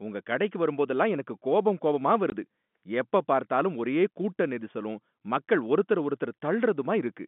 உங்க கடைக்கு வரும்போதெல்லாம் எனக்குக் கோபம் கோபமா வருது, எப்ப பார்த்தாலும் ஒரே கூட்ட நெரிசலும் மக்கள் ஒருத்தர ஒருத்தர் தள்ளுறதுமா இருக்கு.